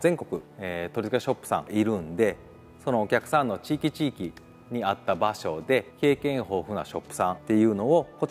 全国、えー、取り付けショップさんいるんでそのお客さんの地域地域にあった場所で経験豊富なショップさんっていうのをこち